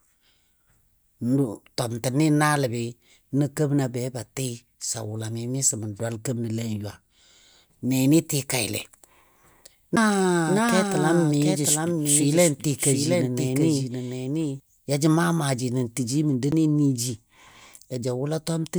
Twamtənɨ naaləbɨ, nə keməna be ba tɨ sa wʊlami miso mə dwal kemənɨle n ywa, nenɨ tikaile. ketəlami jə swɨle n tika ji nən nenɨ, ya jə maa maaji nən təji mə, dou nenɨ n nɨji ya ja wʊla twantin